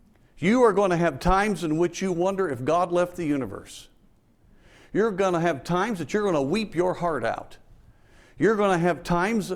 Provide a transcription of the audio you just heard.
You are going to have times in which you wonder if God left the universe. You're going to have times that you're going to weep your heart out. You're going to have times